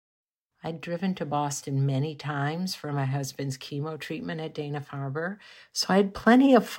I'd driven to Boston many times for my husband's chemo treatment at Dana Farber, so I had plenty of